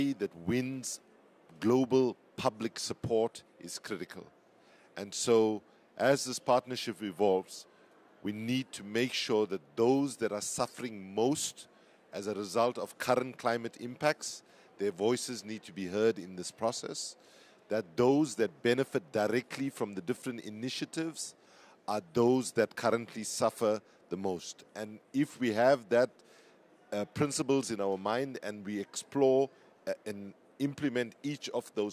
that wins global public support is critical. And so as this partnership evolves, we need to make sure that those that are suffering most as a result of current climate impacts their voices need to be heard in this process. That those that benefit directly from the different initiatives are those that currently suffer the most. And if we have that uh, principles in our mind and we explore uh, and implement each of those